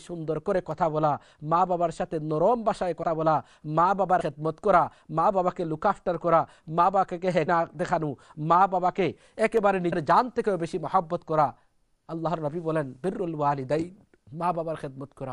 সুন্দর করে কথা বলা মা বাবার সাথে নরম ভাষায় কথা বলা মা বাবার খেদমত করা মা বাবাকে লুকাফটার করা মা বাবাকে হ্যাগ্রি না দেখানো মা বাবাকে একেবারে নিজের জান থেকেও বেশি মহাব্বত করা আল্লাহর নবী বলেন বিরুল দাই মা বাবার খেদমত করা